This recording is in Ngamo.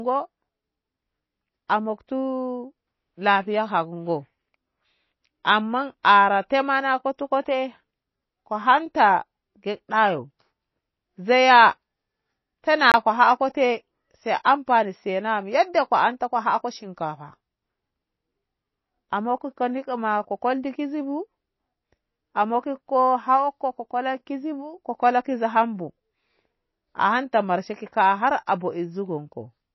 go a muttu lahiya hangon amma ara mana koti ko kote ko hanta te ɗayo zeya te nako ha kote se amfani se na bu yadda ko hanta ko hako shinkafa amo ko nika mako ko koldi kizi bu a mokko hauko kola kizi bu ko kolo kizi ham bu a hanta marshe ki ka har bo e zugo onko.